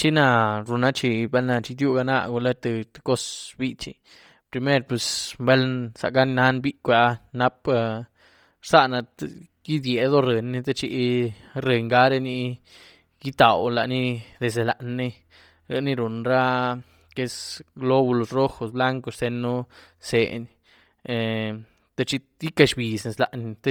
¿Xina runa chi balna ityuga náah gula tïé coz bichi? Primer pus bal zaga ni nan bicwé áh nap' ah rzana rdyie doó ryïeny techi ryïenygare ni gítaó laní desde lanyíni, ryíéni runra lo que es globulos rojos, blancos xtenën zeny eh techi icazhbiz lanyí